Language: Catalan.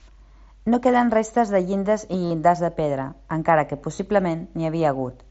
No queden restes de llindes i llindars de pedra, encara que possiblement n'hi havia hagut.